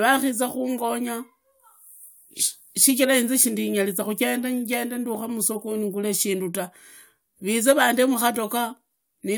nivakhiza kungonya, schira inzi shindanyanza kujenda, njende musogonui ngule shindu ta vize vandemukatokha, nine